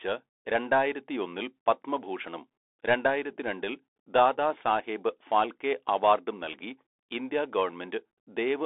രണ്ടായിരത്തിയൊന്നിൽ പത്മഭൂഷണും, രണ്ടായിരത്തിരണ്ടിൽ ദാദാസാഹേബ് ഫാൽക്കെ അവാർഡും നൽകി ഇന്ത്യാ ഗവൺമെൻ്റ് ദേവ്